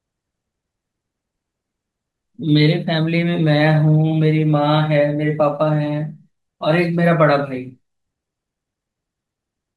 मेरे फैमिली में मैं हूँ मेरी माँ है मेरे पापा हैं और एक मेरा बड़ा भाई